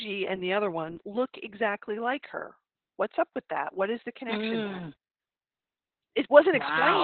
and the other one look exactly like her. What's up with that? What is the connection mm. there? it wasn't wow. explained.